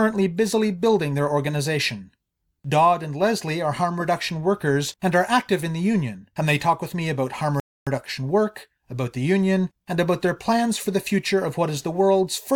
currently busily building their organization. Dodd and Leslie are harm reduction workers and are active in the union, and they talk with me about harm reduction work, about the union, and about their plans for the future of what is the world's